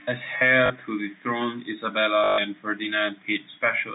As heir to the throne Isabella and Ferdinand paid special